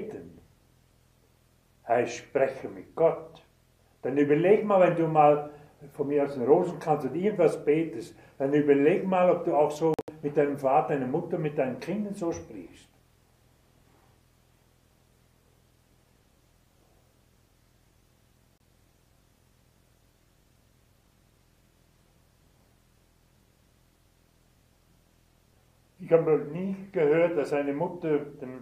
Beten heißt sprechen mit Gott. Dann überleg mal, wenn du mal von mir aus den Rosenkranz oder irgendwas betest, dann überleg mal, ob du auch so mit deinem Vater, deiner Mutter, mit deinen Kindern so sprichst. Ich habe noch nie gehört, dass eine Mutter dem,